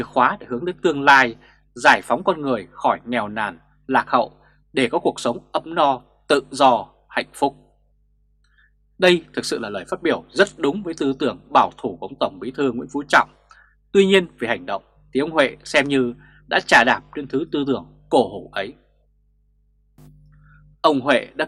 khóa để hướng đến tương lai, giải phóng con người khỏi nghèo nàn, lạc hậu để có cuộc sống ấm no, tự do, hạnh phúc. Đây thực sự là lời phát biểu rất đúng với tư tưởng bảo thủ của ông Tổng Bí thư Nguyễn Phú Trọng. Tuy nhiên về hành động thì ông Huệ xem như đã trả đạp trên thứ tư tưởng cổ hủ ấy. Ông Huệ đã